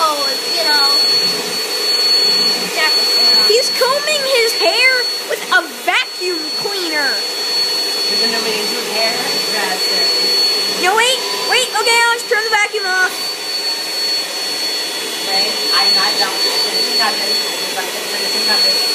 hair. That's it. No, wait, wait. Okay, just turn the vacuum off. Okay, I'm not done with finishing up this. I'm done finishing up